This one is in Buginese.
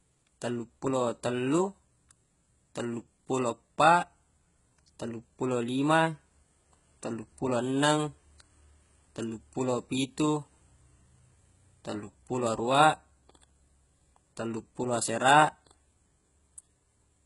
tellupulo tellu tellupulo eppa tellupulo lima tellupulo enneng tellupulo pitu tellupulo aruwa tellupulo asera